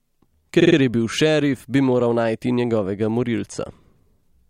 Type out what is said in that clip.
Ker je bil šerif, bi moral najti njegovega morilca.